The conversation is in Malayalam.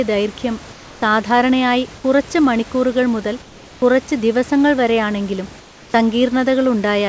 ദൈർഘ്യം സാധാരണയായി കുറച്ച് മണിക്കൂറുകൾ മുതൽ കുറച്ച് ദിവസങ്ങൾ വരെയാണെങ്കിലും സങ്കീർണതകൾ ഉണ്ടായാൽ